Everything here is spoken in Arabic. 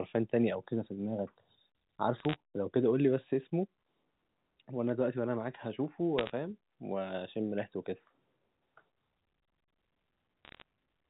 تاني أو كده في دماغك عارفه لو كده قول لي بس اسمه وأنا دلوقتي وأنا معاك هشوفه فاهم وأشم ريحته كده